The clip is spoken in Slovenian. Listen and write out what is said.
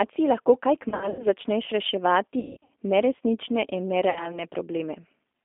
lahko kaj kmalu začneš reševati neresnične in nerealne probleme.